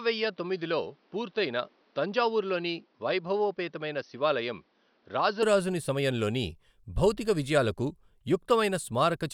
వెయ్య తొమ్మిదిలో పూర్తయిన తంజావూరులోని వైభవోపేతమైన శివాలయం రాజరాజుని సమయంలోని భౌతిక విజయాలకు యుక్తమైన స్మారక